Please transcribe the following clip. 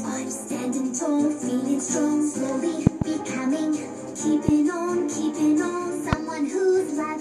I'm standing tall, feeling strong, slowly becoming, keeping on, keeping on. Someone who's loving